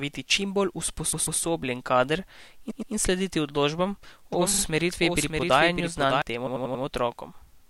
zagotoviti čim bolj usposobljen kader in slediti odločbam o usmeritvi pri podajanju znanj tem otrokom.